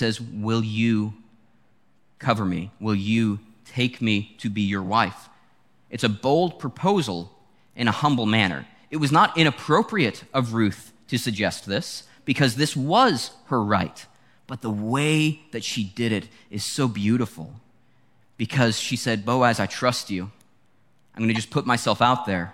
says, Will you cover me? Will you take me to be your wife? It's a bold proposal in a humble manner. It was not inappropriate of Ruth to suggest this because this was her right. But the way that she did it is so beautiful because she said, Boaz, I trust you. I'm going to just put myself out there